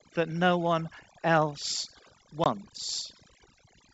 that no one else once.